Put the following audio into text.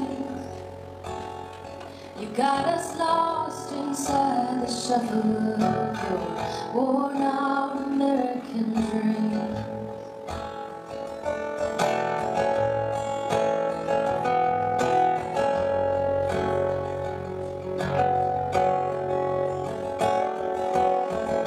You got us lost inside the shuffle of your worn out American dream